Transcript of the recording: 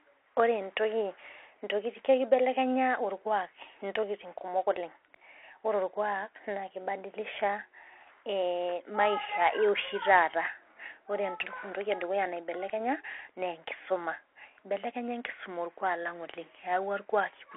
Ore ntoyie. kibelekenyaborkuaak intokitin kumok oleng. ore orkuaak naa kibadilisha ee maisha. E oshi taata pee entoki edukuya naibelekenya. naa orkuaak. eibelekenya enkisuma orkuaak oleng. eyawua irkuaaki